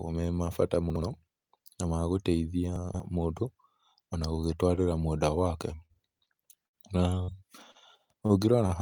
me ma bata mũno na magũteĩthĩa mũndũ ona gũgĩtwarĩra mwendwa wake, na ũngĩrora